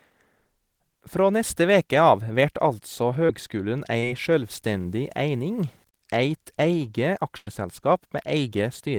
Frå neste veke av vert altså høgskulen ei sjølvstendig eining, eit eige aksjeselskap med eige